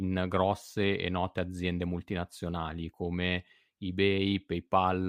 in grosse e note aziende multinazionali come eBay, PayPal